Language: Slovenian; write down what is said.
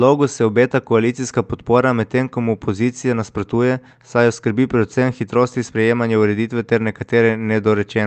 Predlogu se obeta koalicijska podpora, medtem ko mu opozicija nasprotuje, saj jo skrbi predvsem hitrost sprejemanja ureditve ter nekatere nedorečenosti.